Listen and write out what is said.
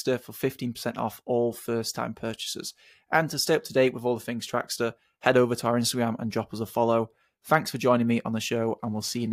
for 15% off all first time purchases. And to stay up to date with all the things TRACKSTAA, head over to our Instagram and drop us a follow. Thanks for joining me on the show, and we'll see you